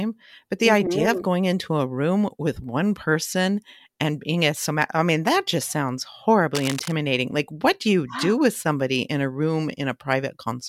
but the mm-hmm. idea of mm-hmm. going into a room with one person and being a somat, I mean, that just sounds horribly intimidating. Like, what do you do with somebody in a room in a private consult?